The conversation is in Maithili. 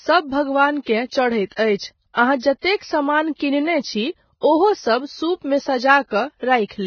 सब भगवानकेँ चढ़ैत अछि, अहाँ जतेक समान किनने छी ओहोसब सूपमे सजा कऽ राखि